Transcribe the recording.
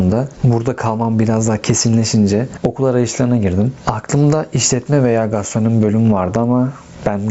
sonunda burada kalmam biraz daha kesinleşince okul arayışlarına girdim. Aklımda işletme veya gastronomi bölümü vardı ama ben